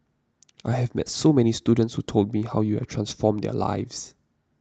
I have met so many students who told me how you have transformed their lives